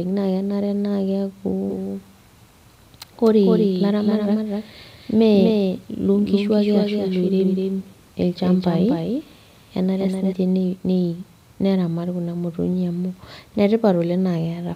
naa kenare naa keaku ore ilaramatak imee ilonkishu ake ashu iloirem ilchambai enare sinche nei nei neramat kunamotonyi amu inetipat oleng naa keeta